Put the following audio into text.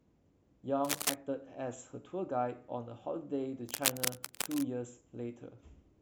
Yang acted as her tour guide on a holiday to China two years later